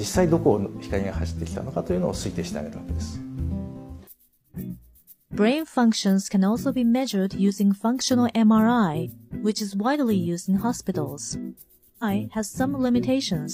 実際どこを光が走ってきたのかというのを推定してあげるわけです。Brain functions can also be measured using functional MRI, which is widely used in hospitals. MRI has some limitations.